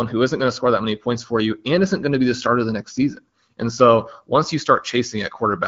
who isn't going to score that many points for you and isn't going to be the starter the next season. And so once you start chasing at quarterback,